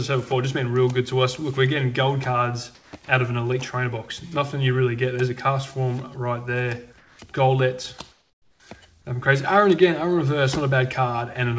I said before, just been real good to us. Look, we're getting gold cards out of an Elite Trainer box. Nothing you really get. There's a Castform right there. Goldet. Nothing crazy. Aaron again, Aaron Reverse, not a bad card. And in the